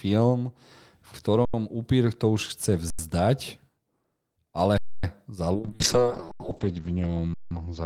film, v ktorom upír to už chce vzdať, ale zalúbi sa a opäť v ňom začnú